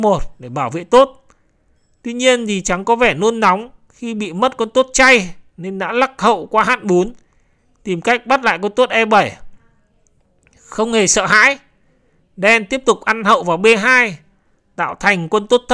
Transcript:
để bảo vệ tốt. Tuy nhiên thì trắng có vẻ nôn nóng khi bị mất con tốt chay nên đã lắc hậu qua H4 tìm cách bắt lại con tốt E7. Không hề sợ hãi, đen tiếp tục ăn hậu vào B2 tạo thành quân tốt